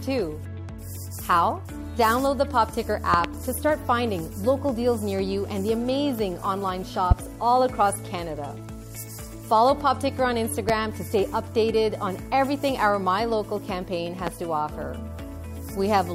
too. How? Download the POP TikR app to start finding local deals near you and the amazing online shops all across Canada. Follow POP TikR on Instagram to stay updated on everything our My Local campaign has to offer. We have